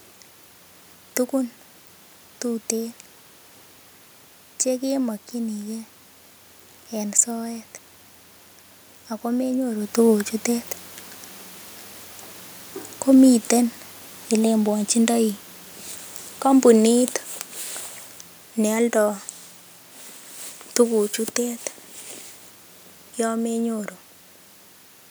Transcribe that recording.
tugun tuten chekemokyinikee en soet akomenyoru tuguchutet komiten ele mwochindoi kompunit noton